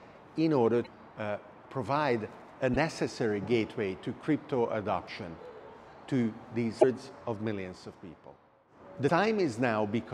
in order uh, provide a necessary gateway to crypto adoption to these hundreds of millions of people. The time is now